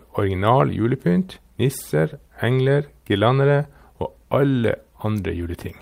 original julepynt, nisser, engler, girlandere og alle andre juleting.